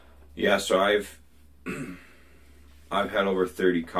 Yeah, so I've I've had over 30